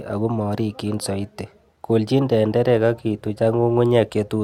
ako morikyin soiti, Kolchin tenderek ak ituch ak ng'ung'unyek chetuten.